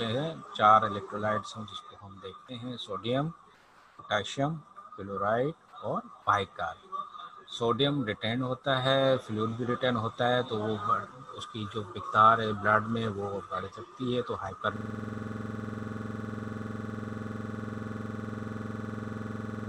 से हैं चार इलेक्ट्रोलाइट्स हैं जिसको हम देखते हैं सोडियम पोटाशियम क्लोराइड और बाइकार सोडियम रिटेन होता है फ्लूड भी रिटेन होता है तो वो उसकी जो मकदार है ब्लड में वो बढ़ सकती है तो हाइपर